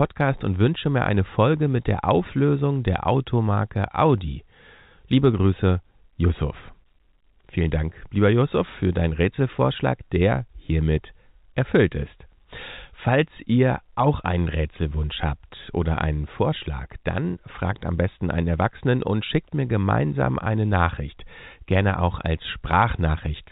Podcast und wünsche mir eine Folge mit der Auflösung der Automarke Audi. Liebe Grüße, Yusuf. Vielen Dank, lieber Yusuf, für deinen Rätselvorschlag, der hiermit erfüllt ist. Falls ihr auch einen Rätselwunsch habt oder einen Vorschlag, dann fragt am besten einen Erwachsenen und schickt mir gemeinsam eine Nachricht, gerne auch als Sprachnachricht